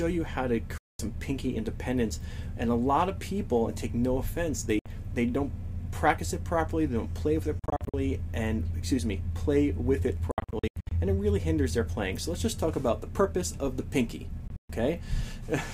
you how to create some pinky independence. And a lot of people, and take no offense, they, they don't practice it properly, they don't play with it properly, and excuse me, play with it properly, and it really hinders their playing. So let's just talk about the purpose of the pinky, okay?